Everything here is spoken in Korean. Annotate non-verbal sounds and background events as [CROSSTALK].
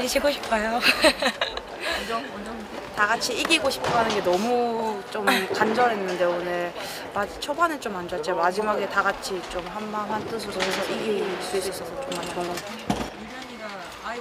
쉬고 싶어요. 운동, [LAUGHS] 운동. 다 같이 이기고 싶어 하는 게 너무 좀 간절했는데 오늘 초반에 좀 안 좋았지 마지막에 다 같이 좀한음한 뜻으로 해서 이길 수 있어서 정말 좋은 것 같아요. 유현이가 I